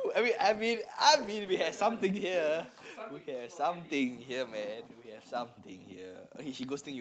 I mean we have something here we have something here man we have something here oh she ghosting